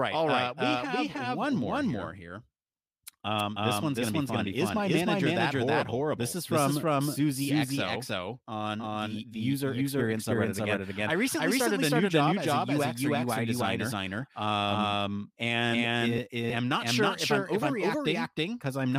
All right. Uh, we have one more here. Um, this one's going to be fun. Is my manager that horrible? This is from Susie XO on the user experience subreddit again. I recently started a new job as a UX or UI designer, um, and it, am not sure if I'm overreacting